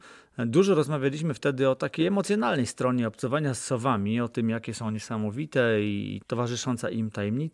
Dużo rozmawialiśmy wtedy o takiej emocjonalnej stronie obcowania z sowami, o tym, jakie są niesamowite i towarzysząca im tajemnica,